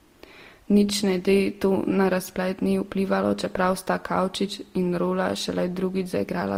Nič ne de, to na razplet ni vplivalo, čeprav sta Kavčič in Rola šele drugič zaigrala